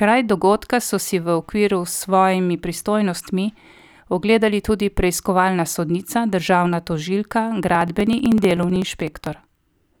Kraj dogodka so si, v okviru s svojimi pristojnostmi, ogledali tudi preiskovalna sodnica, državna tožilka, gradbeni in delovni inšpektor.